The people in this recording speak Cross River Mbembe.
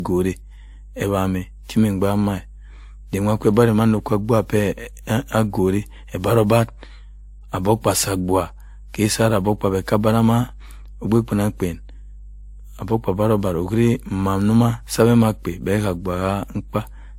eguri. ewam chi nni mbaake ma aba-akpa asi abuagha ke osi aba-akpen aba-akpa bara-obeh okwira owum njih sa beh ima agbeh